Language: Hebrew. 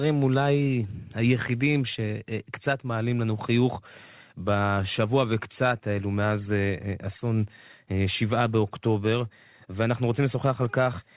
אולי היחידים שקצת מעלים לנו חיוך בשבוע וקצת האלו מאז אה, אה, אסון אה, שבעה באוקטובר. ואנחנו רוצים לשוחח על כך